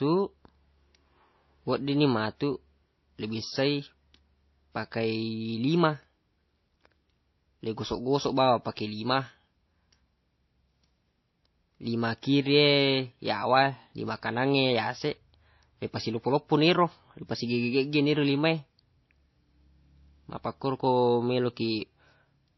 weddinni matu le bissai pakei lima le gosoq-gosoq bawang pake lima lima kiri e yawa lima kanangnge yaseq le pasileppo-leppo ni ero le pasigegge-geggeni ero lima e mappakkoro ko melo ki